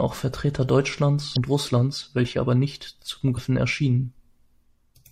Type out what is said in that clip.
auch Vertreter Deutschlands und Russlands, welche aber nicht zum erschienen.